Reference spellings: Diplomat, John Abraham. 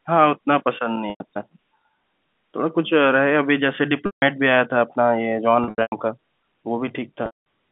हाँ उतना पसंद नहीं आता थोड़ा कुछ रहे अभी जैसे डिप्लोमेट भी आया था अपना ये जॉन अब्राहम का वो भी ठीक था